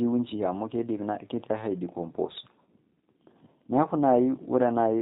iji amu kidim nai kiter ai decompose. Neeku nai